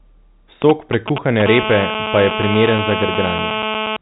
Sok prekuhane repe pa je primeren za grgranje.